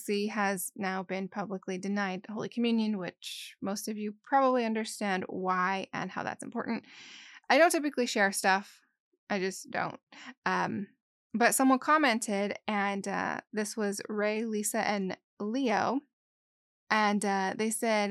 has now been publicly denied Holy Communion, which most of you probably understand why and how that's important. I don't typically share stuff. I just don't. Um, but someone commented, and uh, this was Ray, Lisa, and Leo. And uh, they said,